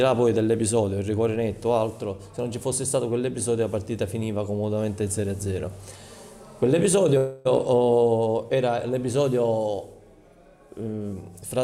là poi dell'episodio, il rigore netto o altro, se non ci fosse stato quell'episodio la partita finiva comodamente 0-0. Quell'episodio oh, era l'episodio eh, fra